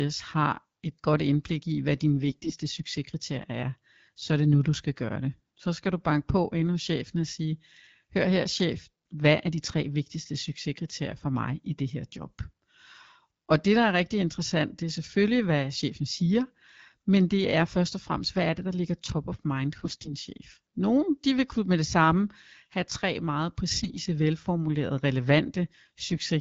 har et godt indblik i, hvad din vigtigste succeskriterier er, så er det nu, du skal gøre det. Så skal du banke på ind hos chefen og sige, hør her chef, hvad er de tre vigtigste succeskriterier for mig i det her job? Og det, der er rigtig interessant, det er selvfølgelig, hvad chefen siger, men det er først og fremmest, hvad er det, der ligger top of mind hos din chef? Nogle, de vil kunne med det samme have tre meget præcise, velformulerede, relevante succeskriterier